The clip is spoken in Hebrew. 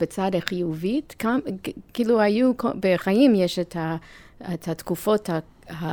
בצד החיובית, כאילו היו, בחיים יש את, ה, את התקופות